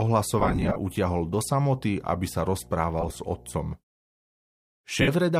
ohlasovania utiahol do samoty, aby sa rozprával s otcom. Šéf-redaktor